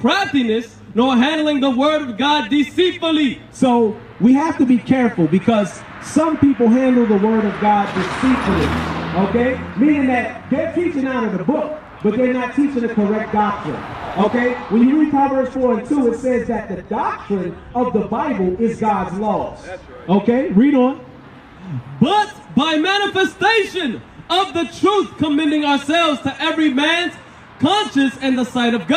craftiness, nor handling the word of God deceitfully. So we have to be careful because some people handle the word of God deceitfully. Okay? Meaning that they're teaching out of the book, but they're not teaching the correct doctrine. Okay? When you read Proverbs 4 and 2, it says that the doctrine of the Bible is God's laws. Okay? Read on. But by manifestation of the truth, commending ourselves to every man's conscience and the sight of